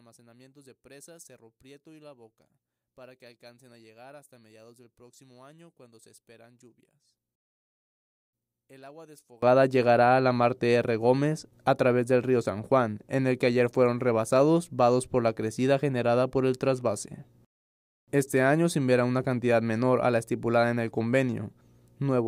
almacenamientos de presas Cerro Prieto y La Boca, para que alcancen a llegar hasta mediados del próximo año cuando se esperan lluvias. El agua desfogada llegará a la Marte R Gómez a través del río San Juan, en el que ayer fueron rebasados vados por la crecida generada por el trasvase. Este año se enviará una cantidad menor a la estipulada en el convenio. Nuevo